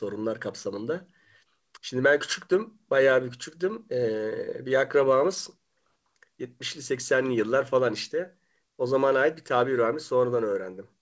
sorunlar kapsamında. Şimdi ben küçüktüm, bayağı bir küçüktüm. Ee, bir akrabamız 70'li 80'li yıllar falan işte. O zamana ait bir tabir varmış. Sonradan öğrendim